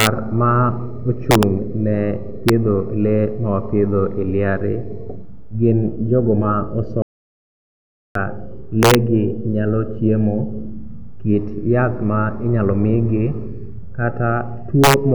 ma ochung' ne thiedho lee ma wapidho e liare, gin jogo maosomo lee gi nyalo chiemo, kit yath ma inyalo mii gi kata tuo